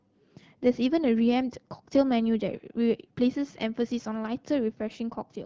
there's even a revamped cocktail menu we places emphasis on lighter refreshing cocktails